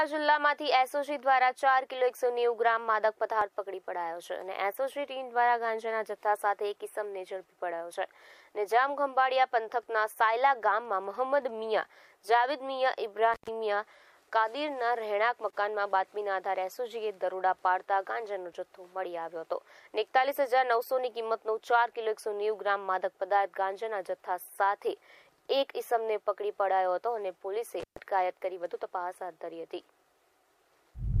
જિલ્લામાંથી એસઓસી દ્વારા ચાર કિલો એકસો નેવું ગ્રામ માદક પદાર્થ પકડી પડાયો છે અને એસઓસી ટીમ દ્વારા ગાંજાના જથ્થા સાથે એક કિસમને ઝડપી પડાયો છે અને જામ ખંભાળિયા પંથકના સાયલા ગામમાં મોહમ્મદ મિયા જાવેદ મિયા ઇબ્રાહિમિયા કાદીરના રહેણાંક મકાનમાં બાતમીના આધારે એસઓજીએ દરોડા પાડતા ગાંજાનો જથ્થો મળી આવ્યો હતો એકતાલીસ હજાર નવસોની કિંમતનો ચાર કિલો એકસો નેવું ગ્રામ માદક પદાર્થ ગાંજાના જથ્થા સાથે એક ઈસમને પકડી પડાયો હતો અને પોલીસે અટકાયત કરી વધુ તપાસ હાથ ધરી હતી